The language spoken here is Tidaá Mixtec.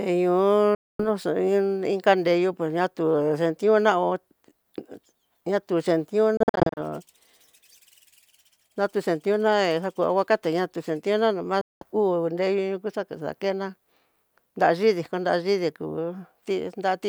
teñon noxe'e inka nreyu kuñatu entioná hó ña xhin texhintiuna, naxhioxentiona ñaxhioxentiona xako aguacate ña xuxhintuna no más uu nreyu kuxake xankena nrayidii ku nrayidii ku ti nrá